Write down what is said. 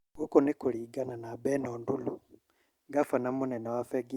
Gũkũ nĩ kũringana na Beno Ndulu, ngabana mũnene wa bengi